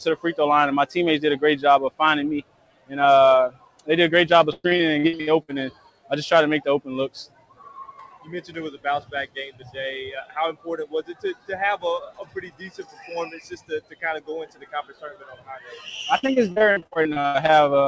to the free throw line. And my teammates did a great job of finding me. And uh, they did a great job of screening and getting me open. And I just tried to make the open looks. You mentioned it was a bounce back game today. Uh, how important was it to, to have a, a pretty decent performance just to, to kind of go into the conference tournament on a high note? I think it's very important to uh, have a uh,